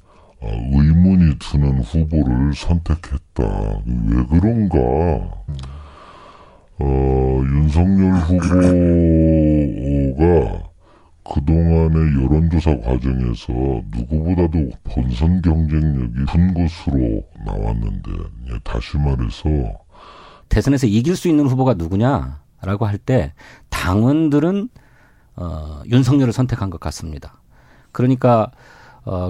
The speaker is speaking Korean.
아, 의문이 드는 후보를 선택했다. 왜 그런가? 음. 어, 윤석열 후보가 그동안의 여론조사 과정에서 누구보다도 본선 경쟁력이 높은 것으로 나왔는데 예, 다시 말해서 대선에서 이길 수 있는 후보가 누구냐라고 할 때 당원들은 어, 윤석열을 선택한 것 같습니다. 그러니까 어,